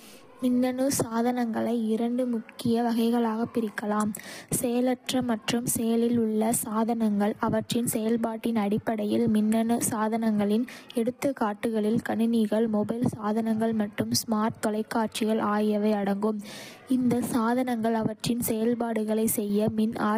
மின்னணு சாதனங்களை இரண்டு முக்கிய வகைகளாகப் பிரிக்கலாம். செயலற்ற மற்றும் செயலில் உள்ள சாதனங்கள் அவற்றின் செயல்பாட்டின் அடிப்படையில். மின்னணு சாதனங்களின் எடுத்துக்காட்டுகளில் கணினிகள், மொபைல் சாதனங்கள் மற்றும் ஸ்மார்ட் தொலைக்காட்சிகள் ஆகியவை அடங்கும். இந்த சாதனங்கள் அவற்றின் செயல்பாடுகளைச் செய்ய மின்